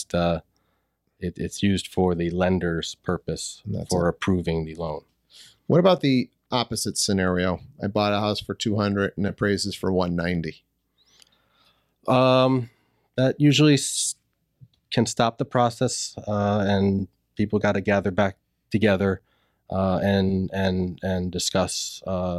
uh, it, it's used for the lender's purpose for it. approving the loan. What about the opposite scenario? I bought a house for two hundred and it appraises for one ninety. Um, that usually s- can stop the process, uh, and people got to gather back together uh, and and and discuss uh,